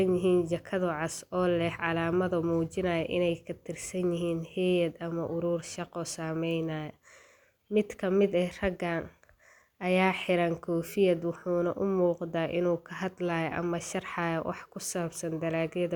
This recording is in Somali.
yihiin jakado cas oo leh calaamad muujinayo ineey katirsan yihiin haayad ama uruur shaqo, mid kamid ah ragaan, ayaa xiran koofiyad, wuxuuna umuuqda inuu kahadlaayo ama sharxaayo wax ku saabsan dalaagyada